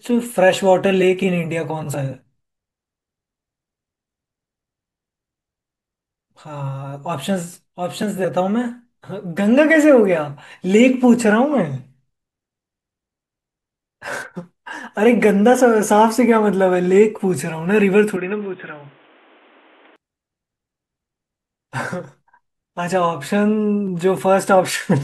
fresh water lake in India कौन सा है हाँ ऑप्शंस ऑप्शंस देता हूँ मैं गंगा कैसे हो गया लेक पूछ रहा हूँ मैं अरे गंदा सा, साफ से क्या मतलब है लेक पूछ रहा हूँ ना रिवर थोड़ी ना पूछ रहा हूँ अच्छा ऑप्शन जो फर्स्ट ऑप्शन